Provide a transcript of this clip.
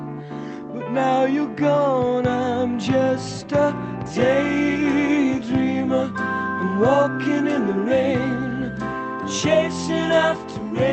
But now you're gone, I'm just a daydreamer. I'm walking in the rain chasing after